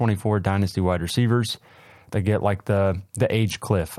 24 dynasty wide receivers. They get like the the age cliff,